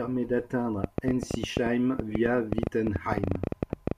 permet d'atteindre Ensisheim via Wittenheim.